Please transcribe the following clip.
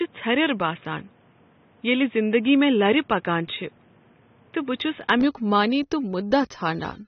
ژھریر باسان ییٚلہ زنٛدگی مےٚ لرِ پكان چھِ تہٕ بہٕ چھس امیُک معنے تہٕ مٖدا ژھانٛڈان۔